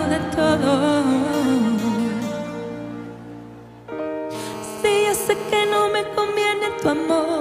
de todo. Si sí, ya sé que no me conviene tu amor,